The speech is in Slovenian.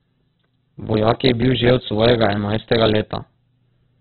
Vojak je bil že od svojega enajstega leta.